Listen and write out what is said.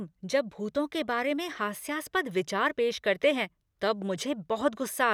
जब भूतों के बारे में हास्यास्पद विचार पेश करते हैं तब मुझे बहुत गुस्सा